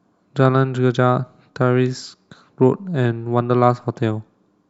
Jalan Greja Tyrwhitt Road and Wanderlust Hotel